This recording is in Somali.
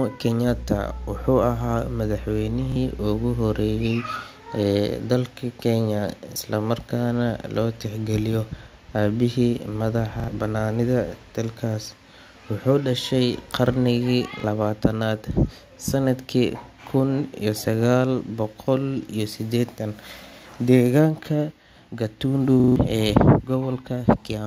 Kenyatta wuxuu ahaa madaxweynihii ugu horreeyay ee dalka Kenya isla markaana loo tixgaliyo aabihii madax-bannaanida dalkaas. Wuxuu dhashay qarnigii labaatanaad, sanadkii kun iyo sagaal boqol iyo siddeetan, deegaanka Gatundu ee gobolka